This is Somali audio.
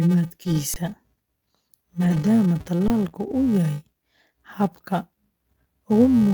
caafimaadkiisa maadaama tallaalku uu yahay habka ugu